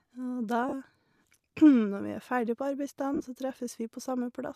Og da, når vi er ferdig på arbeidsdagen, så treffes vi på samme plass.